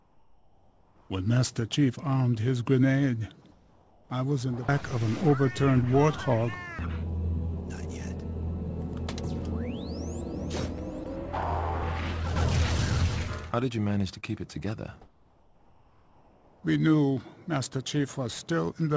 when Master Chief armed his grenade. I was in the back of an overturned warthog. Not yet. How did you manage to keep it together? We knew Master Chief was still in the